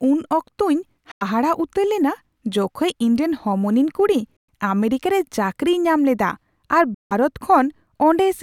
ᱩᱱ ᱚᱠᱛᱚᱧ ᱦᱟᱦᱟᱲᱟᱜ ᱩᱛᱟᱹᱨ ᱞᱮᱱᱟ ᱡᱚᱠᱷᱮᱡ ᱤᱧᱨᱮᱱ ᱦᱚᱢᱚᱱᱤᱧ ᱠᱩᱲᱤ ᱟᱢᱮᱨᱤᱠᱟᱨᱮ ᱪᱟᱹᱠᱨᱤᱭ ᱧᱟᱢ ᱞᱮᱫᱟ ᱟᱨ ᱵᱷᱟᱨᱚᱛ ᱠᱷᱚᱱ ᱚᱸᱰᱮᱭ